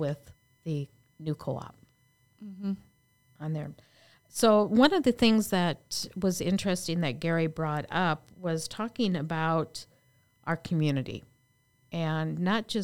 with the new co-op mm-hmm. on there. So, one of the things that was interesting that Gary brought up was talking about our community and not just